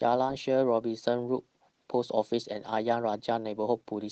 Jalan Shaer Robinson Road Post Office and Ayer Rajah Neighbourhood Police